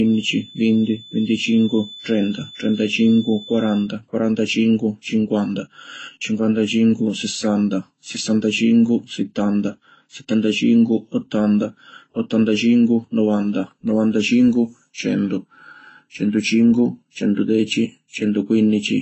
Quinnici, Vinti, Vinticincu, Trenta, Trentacincu, Quaranta, Quarantacincu, Cinquanta, Cinquantacincu, Sissanta, Sissantacincu, Sittanta, Sittantacincu, Ottanta, Ottantacincu, Novanta, Novantacincu, Centu, Centucincu, Centudeci, Centuquinnici,